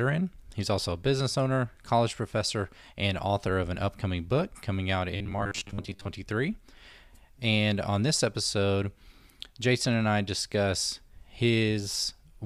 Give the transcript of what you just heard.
veteran. He's also a business owner, college professor, and author of an upcoming book coming out in March 2023. And on this episode, Jayson and I discuss his